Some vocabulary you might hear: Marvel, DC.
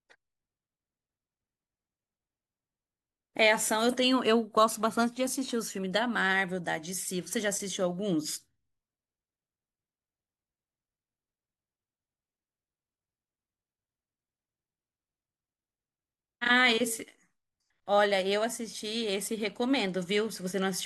É, ação eu tenho, eu gosto bastante de assistir os filmes da Marvel, da DC. Você já assistiu alguns? Ah, esse, olha, eu assisti, esse recomendo, viu? Se você não